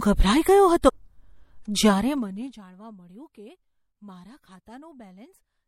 ગભરાઈ ગયો હતો જ્યારે મને જાણવા મળ્યું કે મારા ખાતાનું બેલેન્સ